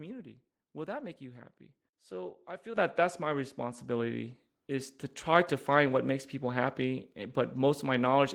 community. Will that make you happy? So I feel that that's my responsibility is to try to find what makes people happy. Eh, but most of my knowledge